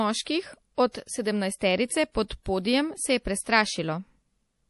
moških od sedemnajsterice pod podijem se je prestrašilo.